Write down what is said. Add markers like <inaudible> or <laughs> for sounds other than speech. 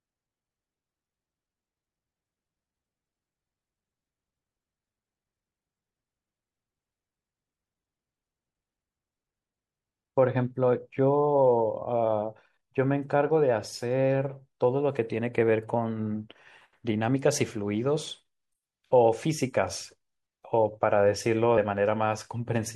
Por ejemplo, yo, ah, yo me encargo de hacer todo lo que tiene que ver con dinámicas y fluidos o físicas, o para decirlo de manera más <laughs> comprensible,